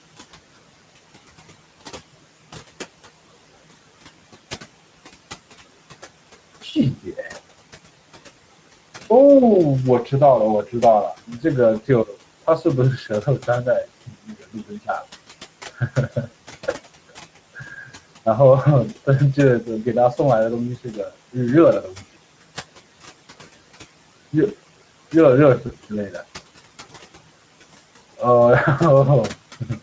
拒绝。哦，我知道了，我知道了，你这个就他是不是舌头粘在挺那个路灯下了？然后，但这个给他送来的东西是个热的东西，热热热水之类的。呃，然后